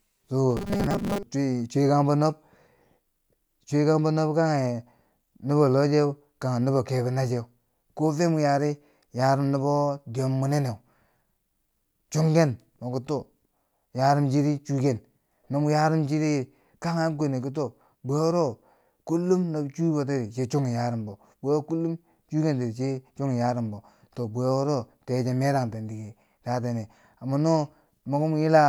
so renabo sweakag bo Nob- chwyekangbo nob kanghe nobo locheu, kanghe nobo kebo na cheu ko fe no yari yarum nobo dwiyom muneneu, chungken moko to yaram chii chuken, no mo yarum chiri kanghe an kwanu ki too bwe ruo kullum no chuwo bo tiri sai chunghi yaram bo bwewo kullum no chuken tiri sai yarum bo to bwe wuro teche merangten dike datennen amma no moki mwa yila